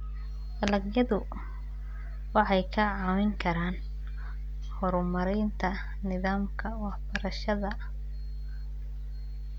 Dalagyadu waxay kaa caawin karaan horumarinta nidaamka waxbarashada.